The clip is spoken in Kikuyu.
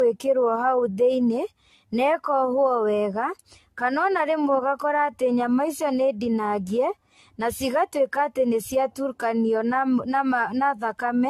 gwĩkĩrwo hau thĩiniĩ, nekohwo wega, kana ona rĩmwe ũgakora atĩ nyama icio nĩ ndinangie, na cigatuĩka atĩ nĩciatukanio na thakame,